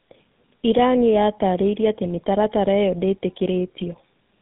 Irani yatarĩirie atĩ mĩtaratara ĩyo ndĩtĩkĩrĩtio.